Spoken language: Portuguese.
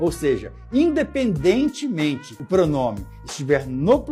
ou seja, independentemente o pronome estiver no